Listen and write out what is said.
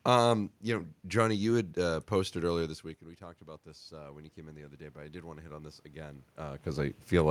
Um, you know, Johnny, you had uh, posted earlier this week, and we talked about this uh, when you came in the other day. But I did want to hit on this again because uh, I feel like